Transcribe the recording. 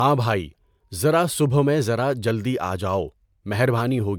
ہاں بھائی، ذرا صبح میں ذرا جلدی آ جاؤ، مہربانی